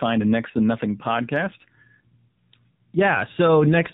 find a Next to Nothing podcast, yeah, so Next to